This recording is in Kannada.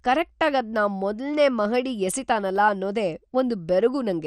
ಕರೆಕ್ಟಾಗಿ‌ ಅದ್ನ ಮೊದಲ್ನೇ ಮಹಡಿಗ್ ಎಸಿತಾನಲ ಅನ್ನೋದೇ ಒಂದ್‌ ಬೆರಗು ನಂಗೆ.